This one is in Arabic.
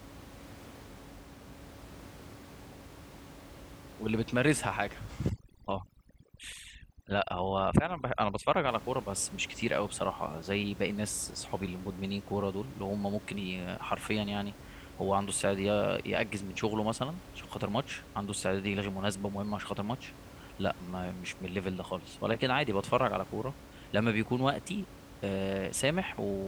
واللي بتمارسها حاجه اه لا هو فعلا ب... انا بتفرج على كوره بس مش كتير قوي بصراحه زي باقي الناس اصحابي اللي مدمنين كوره دول اللي هم ممكن ي... حرفيا يعني هو عنده استعداد ي... ياجز من شغله مثلا عشان خاطر ماتش عنده استعداد يلغي مناسبه مهمه عشان خاطر ماتش لا ما... مش من الليفل ده خالص ولكن عادي بتفرج على كوره لما بيكون وقتي آه سامح